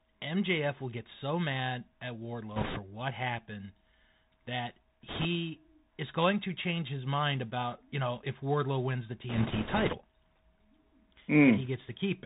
MJF will get so mad at Wardlow for what happened that he is going to change his mind about, you know, if Wardlow wins the TNT title. Mm. And he gets to keep